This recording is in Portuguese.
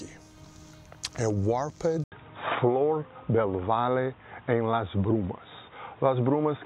é Warped Flor del Valle em Las Brumas. Las Brumas